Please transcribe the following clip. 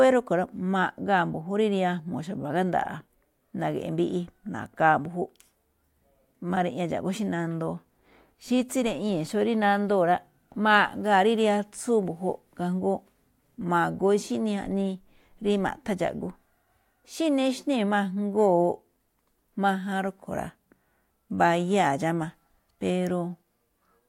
rúꞌkhue̱n rá, ma̱ꞌgaa̱ rí riajmu̱u̱ xa̱bo̱ gánda̱ꞌa̱, na̱ge̱ꞌe̱ mbiꞌi na̱ka̱a mbu̱júꞌ mariꞌña dxágú xí nandoo, xí tsíriꞌñee̱ xó rí nandoo̱ rá. Ma̱ꞌgaa̱ rí riatsúu mbu̱júꞌ, kajngó ma̱goo xí ni jaꞌnii rí maꞌthán dxáꞌgú. xí nixnée̱ máꞌ ajngóo̱ máján rúꞌkhue̱n rá, mbayáa̱ dxáma. Pero